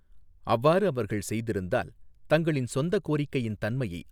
அவ்வாறு அவர்கள் செய்திருந்தால், தங்களின் சொந்த கோரிக்கையின் தன்மையை